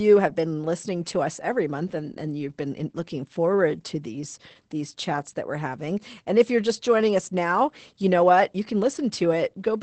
you have been listening to us every month and, and you've been in, looking forward to these these chats that we're having and if you're just joining us now you know what you can listen to it go